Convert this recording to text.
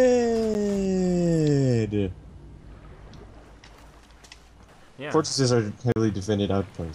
dead! Yeah. Fortresses are heavily defended outposts